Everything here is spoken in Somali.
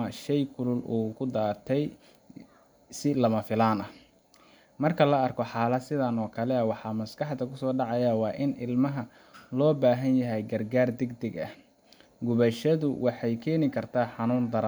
shay kulul oo uu ku taabtay si lama filaan ah. Marka la arko xaalad sidan oo kale ah, waxaa maskaxda ku soo dhacaya in ilmaha loo baahan yahay gargaar degdeg ah. Gubashadu waxay keeni kartaa xanuun daran,